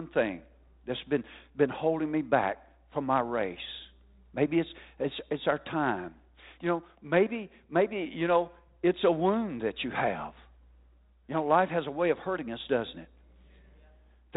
thing that's been, been holding me back from my race. Maybe it's, it's, it's our time. You know, maybe, maybe, you know, it's a wound that you have. You know, life has a way of hurting us, doesn't it?